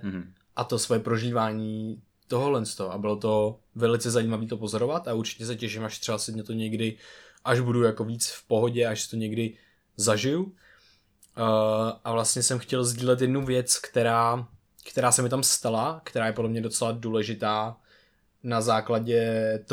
hmm a to svoje prožívání tohohle z toho. A bylo to velice zajímavé to pozorovat a určitě se těším, až třeba si mě to někdy, až budu jako víc v pohodě, až to někdy zažiju, Eh, a vlastně jsem chtěl sdílet jednu věc, která, která se mi tam stala, která je podle mě docela důležitá na základě